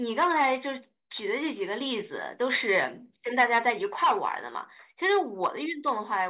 你刚才就举的这几个例子都是跟大家在一块儿玩儿的嘛。其实我的运动的话，